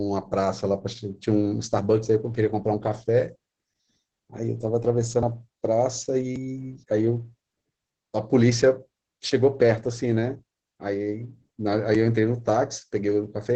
numa praça lá, pra- tinha um Starbucks, aí eu queria comprar um café, aí eu tava atravessando a praça e aí eu- a polícia chegou perto, assim, né? Aí, na- aí eu entrei no táxi, peguei o café,